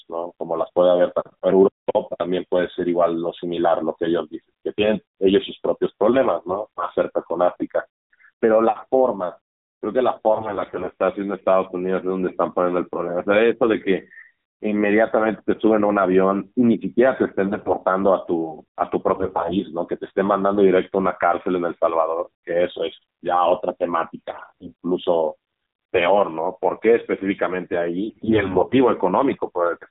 ¿no? Como las puede haber tanto en también puede ser igual lo similar, lo que ellos dicen, que tienen ellos sus propios problemas, ¿no? Más cerca con África, pero la forma, creo que la forma en la que lo está haciendo Estados Unidos es donde están poniendo el problema. O sea, esto de que inmediatamente te suben a un avión y ni siquiera te estén deportando a tu, a tu propio país, ¿no? Que te estén mandando directo a una cárcel en El Salvador, que eso es ya otra temática, incluso peor, ¿no? ¿Por qué específicamente ahí? Y el motivo económico por el que